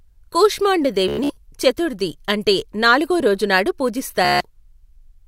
కుష్మాండా దేవిని చతుర్థి అంటే నాలుగో రోజు నాడు పూజిస్తారు.